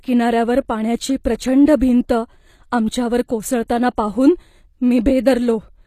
समुद्रकिनार्यावर पाण्याची प्रचंड भिंत आमच्यावर कोसळताना पाहून मी भेदरलो